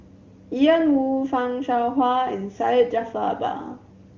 Ian Woo Fan Shao Hua and Syed Jaafar Albar